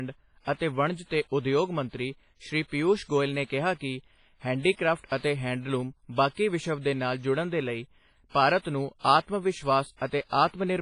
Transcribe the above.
ਵੰਡ ਅਤੇ ਵਣਜ ਤੇ ਉਦਯੋਗ ਮੰਤਰੀ, ਸ਼੍ਰੀ ਪੀਯੂਸ਼ ਗੋਇਲ ਨੇ ਕਿਹਾ ਕਿ, ਹੈਂਡੀਕ੍ਰਾਫਟ ਅਤੇ ਹੈਂਡਲੂਮ ਬਾਕੀ ਵਿਸ਼ਵ ਦੇ ਨਾਲ ਜੁੜਣ ਦੇ ਲਈ, ਭਾਰਤ ਨੂੰ ਆਤਮਵਿਸ਼ਵਾਸ ਅਤੇ ਆਤਮਨਿਰਭਰਤਾ